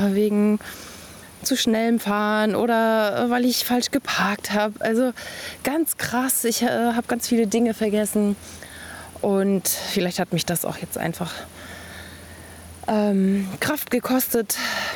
wegen zu schnellem Fahren oder weil ich falsch geparkt habe. Also ganz krass, ich äh, habe ganz viele Dinge vergessen. Und vielleicht hat mich das auch jetzt einfach ähm, Kraft gekostet,